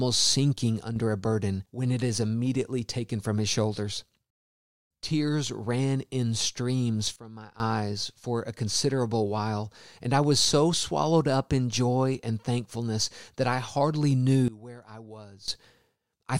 almost sinking under a burden when it is immediately taken from his shoulders. Tears ran in streams from my eyes for a considerable while, and I was so swallowed up in joy and thankfulness that I hardly knew where I was. I